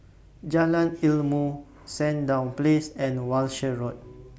Jalan Ilmu Sandown Place and Walshe Road